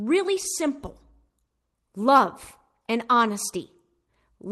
really simple love and honesty.